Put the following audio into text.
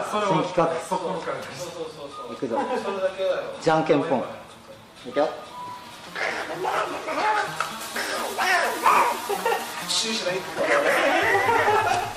新企画いくぞじゃんけんぽんいくよ